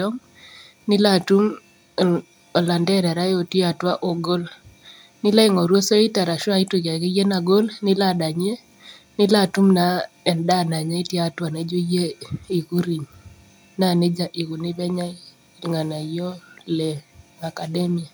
nilo atum olanterarai otii atua ogol nilo aing'oru osoit arashu aetoki akeyie nagol nilo adanyie nilo atum naa endaa nanyae tiatua naijo iyie eikuriny naa nejia eikuni penyae irng'anayio le macadamia.